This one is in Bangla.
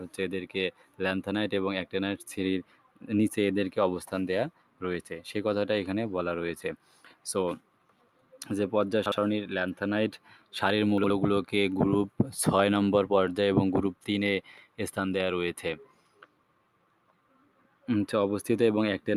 হচ্ছে এদেরকে ল্যান্থানাইট এবং অ্যাক্টেনাইট সিরির নিচে এদেরকে অবস্থান দেয়া রয়েছে সেই কথাটা এখানে বলা রয়েছে সো যে পর্যায় সারণীর ল্যান্থানাইট সারির মৌলগুলোকে গ্রুপ ছয় নম্বর পর্যায়ে এবং গ্রুপ তিনে স্থান দেয়া রয়েছে হচ্ছে অবস্থিত এবং অ্যাক্টেনাইট